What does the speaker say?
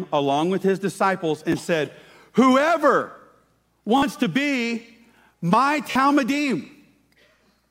along with his disciples and said, Whoever wants to be my Talmudim,